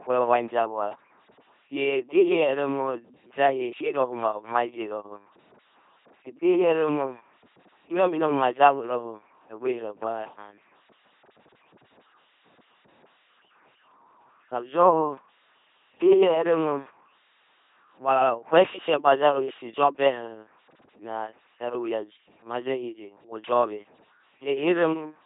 hue vavaene javo a e je diehi oromo jahi hioroho va o mae jio i rohoho diehi oromo inome inomoho ma javo irohe e vuehore ba anue. Ave joho diehi o romo va o hue sise bajarue joho jaruvo iae majehije o jove je heromo.